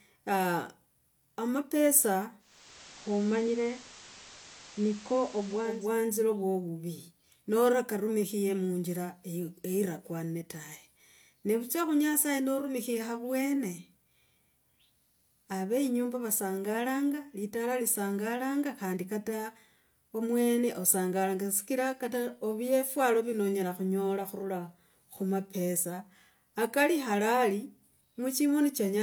amapesa khumanyire niko ovwanzira vwo ovuvi norakarumirehe muinjira eirakwane tawe. Ne vutsa khu nyasaye norumikire avwene, ave inyumba vasangalanga, litala lisangalanga khandi kata omwene osangalanga. Sikra kata ovyefwala vino onyela khumapesa kali halali mu chimoni cha